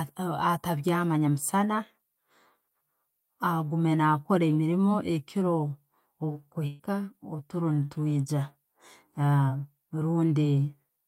ata byaama nyamusaana, aguume nakora emiirimu. Ekiro obukiihiika, otuuro netwiija rundi